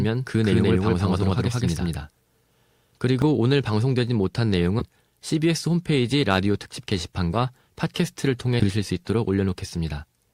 주시면 그 내용을 방송하도록 하겠습니다. 그리고 오늘 방송되지 못한 내용은 CBS 홈페이지 라디오 특집 게시판과 팟캐스트를 통해 들으실 수 있도록 올려놓겠습니다.